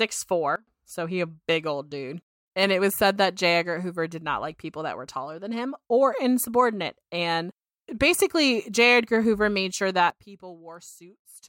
six four, so he a big old dude. And it was said that J. Edgar Hoover did not like people that were taller than him or insubordinate. And basically, J. Edgar Hoover made sure that people wore suits to